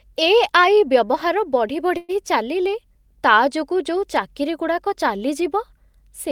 AI. ବ୍ୟବହାର ବଢ଼ି ବଢ଼ି ଚାଲିଲେ, ତା' ଯୋଗୁଁ ଯୋଉ ଚାକିରିଗୁଡ଼ାକ ଚାଲିଯିବ,